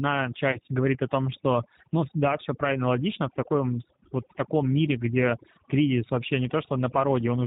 Одна часть говорит о том, что, ну да, все правильно, логично, в таком, вот в таком мире, где кризис вообще не то, что на породе, он